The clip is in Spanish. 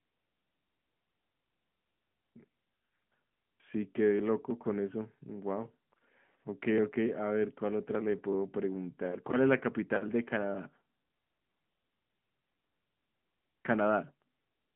sí quedé loco con eso. Wow. Ok, ok, a ver, ¿cuál otra le puedo preguntar? ¿Cuál es la capital de Canadá? Canadá.